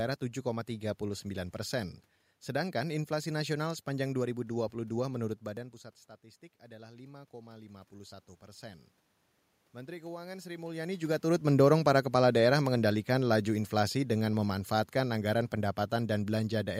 7,39 persen. Sedangkan inflasi nasional sepanjang 2022 menurut Badan Pusat Statistik adalah 5,51 persen. Menteri Keuangan Sri Mulyani juga turut mendorong para kepala daerah mengendalikan laju inflasi dengan memanfaatkan anggaran pendapatan dan belanja